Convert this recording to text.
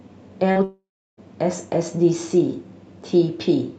L S S D C T P